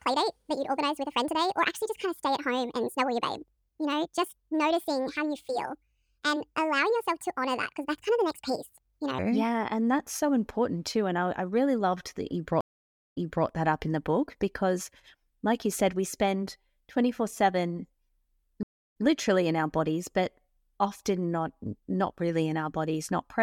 play date that you'd organized with a friend today or actually just kind of stay at home and snuggle your babe? You know, just noticing how you feel and allowing yourself to honor that because that's kind of the next piece you know yeah and that's so important too and I, I, really loved that you brought that up in the book because like you said, we spend 24 7 literally in our bodies, but often not not really in our bodies, not